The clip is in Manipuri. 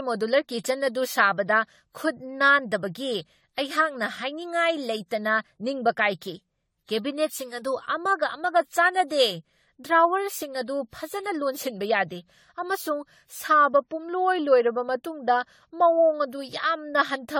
ꯃꯣꯗ꯭ꯌꯨꯂꯔ ꯀꯤꯆꯟ ꯑꯗꯨ ꯁꯥꯕꯗ ꯈꯨꯠ ꯅꯥꯟꯗꯕꯒꯤ ꯑꯩꯍꯥꯛꯅ ꯍꯥꯏꯅꯤꯡꯉꯥꯏ ꯂꯩꯇꯅ ꯅꯤꯡꯕ ꯀꯥꯏꯈꯤ ꯫ ꯀꯦꯕꯤꯅꯦꯠꯁꯤꯡ ꯑꯗꯨ ꯑꯃꯒ ꯑꯃꯒ ꯆꯥꯟꯅꯗꯦ, ꯗ꯭ꯔꯣꯋꯔꯁꯤꯡ ꯑꯗꯨ ꯐꯖꯅ ꯂꯣꯟꯁꯤꯟꯕ ꯌꯥꯗꯦ, ꯑꯃꯁꯨꯡ ꯁꯥꯕ ꯄꯨꯝꯂꯣꯏ ꯂꯣꯏꯔꯕ ꯃꯇꯨꯡꯗ ꯃꯋꯣꯡ ꯑꯗꯨ ꯌꯥꯝꯅ ꯍꯟꯊꯕ